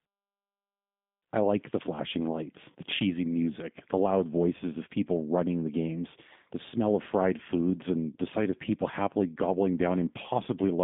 I like the flashing lights, the cheesy music, the loud voices of people running the games, the smell of fried foods, and the sight of people happily gobbling down impossibly